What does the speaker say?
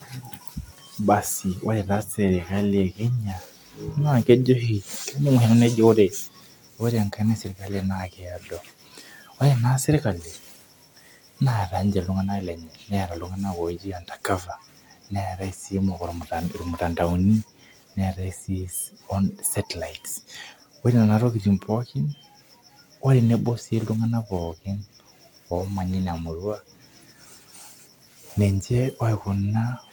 Baasii ore taa serikali ee Kenya naa kejo oshi ing' oshi ejo ore enkaina ee serikali naa keado. Ore ena serikali neeta ninche iltung'ana lenye netaa iltung'ana otui under cover neetae sii irmutandaoni neetae sii set lights ore nena tokitin pookin oo tenebo sii iltung'ana pookin omanya ina murua ninche oikuna